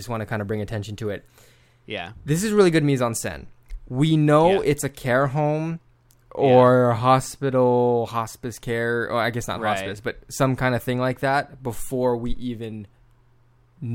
just want to kind of bring attention to it. Yeah. This is really good mise en scène. We know yeah. it's a care home or yeah. hospital, hospice care, or I guess not right. hospice, but some kind of thing like that before we even